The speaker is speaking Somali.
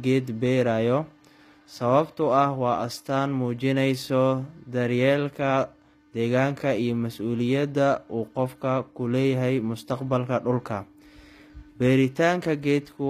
geed beerayo sababtoo ah waa astaan muujinayso daryeelka deegaanka iyo mas’uuliyadda uu qofka ku leeyahay mustaqbalka dhulka. Beertitanka geedku